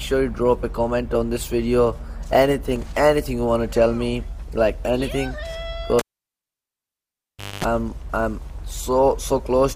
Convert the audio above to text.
sure you drop a comment on this video anything anything you want to tell me like anything because I'm I'm so so close